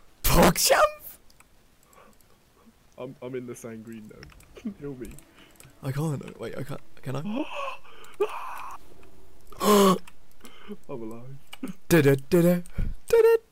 Pogchamp? I'm I'm in the sanguine though. Kill me. I can't. Wait, I can't. Can I? I'm alive.